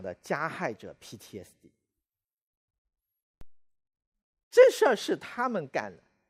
的加害者 PTSD，这事儿是他们干的。